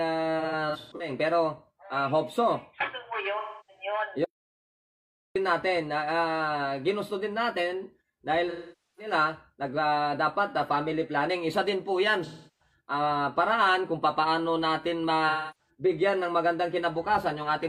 uh, sukling. Pero, uh, hope so. Ito mo yun, yun. Yun din natin, uh, uh, ginusto din natin dahil nila, nag, uh, dapat uh, family planning. Isa din po yan uh, paraan kung paano natin mabigyan ng magandang kinabukasan yung ating